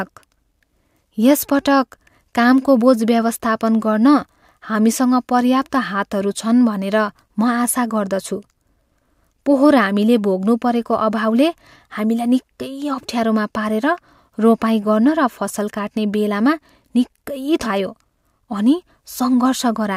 "यस पटक कामको बोझ व्यवस्थापन गर्न हामीसँग पर्याप्त हातहरू छन् भनेर म आशा गर्दछु। पोहोर हामीले भोग्नुपरेको अभावले हामीलाई निकै अप्ठ्यारोमा पारेर रोपाइँ गर्न र फसल काट्नेबेलामा निकै थकायो अनि सङ्घर्ष गरायो।